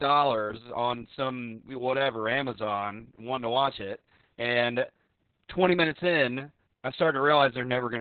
dollars on some whatever Amazon, wanting to watch it, and twenty minutes in, I started to realize they're never going